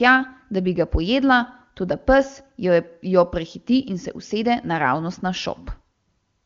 tja, da bi ga pojedla, toda pes jo prehiti in se usede naravnost na šop.